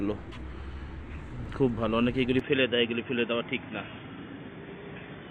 ভালো খুব ভালো অনেকে এগুলি ফেলে দেয় এগুলি ফেলে দেওয়া ঠিক না